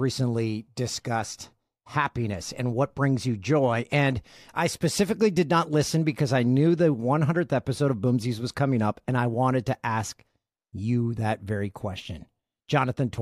recently discussed happiness and what brings you joy. And I specifically did not listen because I knew the 100th episode of Boomsies was coming up, and I wanted to ask you that very question. Jonathan